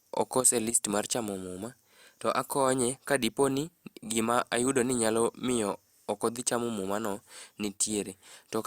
oko e list mar chamo muma, to akonye ka dipo ni gima ayudo ni nyalo miyo ok odhi chamo mumano nitiere. To